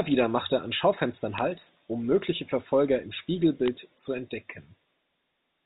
wieder macht er an Schaufenstern halt, um mögliche Verfolger im Spiegelbild zu entdecken.